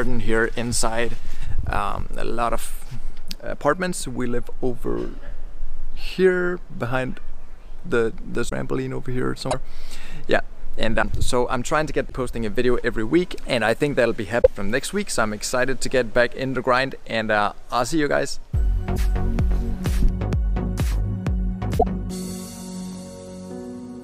here inside. Um, a lot of apartments. We live over here behind the, there's trampoline over here somewhere. Yeah, and um, so I'm trying to get posting a video every week and I think that'll be from next week. So I'm excited to get back in the grind and uh, I'll see you guys